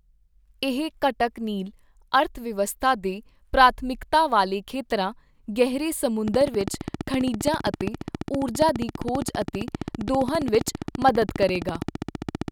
ਇਹ ਘਟਕ ਨੀਲ ਅਰਥ-ਵਿਵਸਥਾ ਦੇ ਪ੍ਰਾਥਮਿਕਤਾ ਵਾਲੇ ਖੇਤਰਾਂ, ਗਹਿਰੇ ਸਮੁੰਦਰ ਵਿੱਚ ਖਣਿਜਾਂ ਅਤੇ ਊਰਜਾ ਦੀ ਖੋਜ ਅਤੇ ਦੋਹਨ ਵਿੱਚ ਮਦਦ ਕਰੇਗਾ।